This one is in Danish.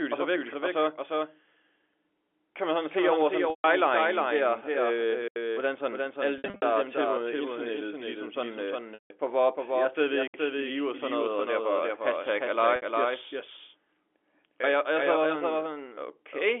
og så flyver de så væk, og så kan man sådan se over sådan skyline der, øh, hvordan sådan alle dem, der er tilbundet internettet, de ligesom sådan øh, popper op. Jeg er stadigvæk i live og sådan noget, og derfor hashtag alive. Yes. Og jeg, og jeg sad bare sådan, okay,